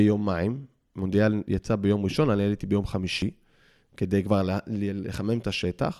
ביומיים. המונדיאל יצא ביום ראשון, אני עליתי ביום חמישי, כדי כבר לחמם את השטח,